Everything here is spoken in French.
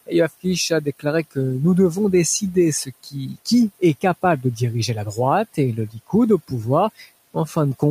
Yoav Kish a déclaré que nous devons décider ce qui, qui est capable de diriger la droite et le Likoud au pouvoir. En fin de